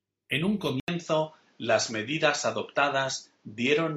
En un comienzo, las medidas adoptadas dieron